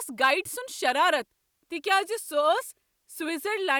گایڈٕ سنٛد شرارتھ تہ کیٛاز سۄ ٲس سوٹزرلینٛڈ